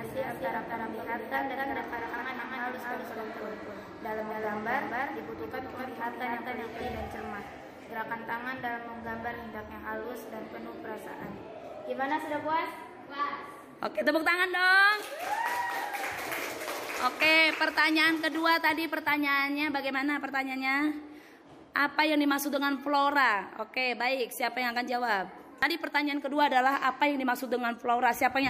koordinasi antara penglihatan dan gerakan tangan yang halus dan terukur. Dalam menggambar, dibutuhkan penglihatan yang teliti dan cermat. Gerakan tangan dalam menggambar hendaknya halus dan penuh perasaan. Gimana sudah puas? Puas. Oke, tepuk tangan dong. Oke, pertanyaan kedua tadi pertanyaannya bagaimana pertanyaannya? Apa yang dimaksud dengan flora? Oke, baik. Siapa yang akan jawab? Tadi pertanyaan kedua adalah apa yang dimaksud dengan flora? Siapa yang